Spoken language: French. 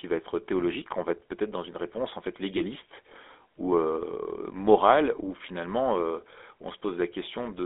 va être théologique, on va être peut-être dans une réponse en fait légaliste ou euh, morale, où finalement euh, on se pose la question de,